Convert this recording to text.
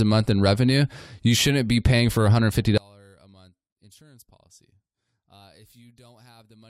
a month in revenue, you shouldn't be paying for $150 a month insurance policy. Uh, if you don't have the money